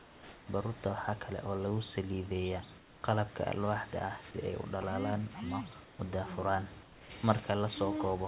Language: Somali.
Baruurta waxaa kale oo lagu saliidayaa qalabka alwaaxda ah si ay u dhalaalaan ama u daahfuraan. Marka la soo koobo,